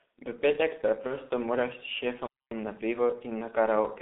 V petek preprosto moraš s šefom na pivo in na karaoke.